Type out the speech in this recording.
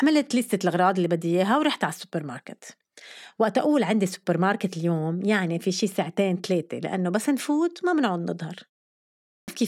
حملت لستة الأغراض اللي بدي إياها ورحت على السوبر ماركت وقت أقول عندي سوبر ماركت اليوم يعني في شي ساعتين ثلاثة لأنه بس نفوت ما بنقعد نظهر كيف